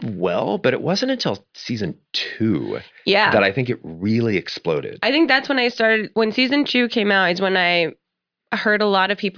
well, but it wasn't until season two yeah. that I think it really exploded. I think that's when I started, when season two came out, is when I heard a lot of people